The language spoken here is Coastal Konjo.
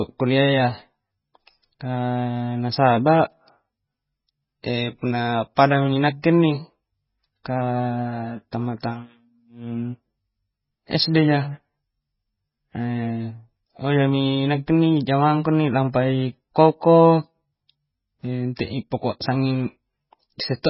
kullia iyya ka na saba' punna pada mi nakke inni ka tammatang sd ja hhoja mi nakke inni jamangku inni lampa i'koko nte mi pakua sangging ki isse